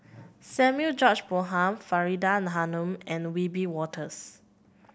Samuel George Bonham Faridah Hanum and Wiebe Wolters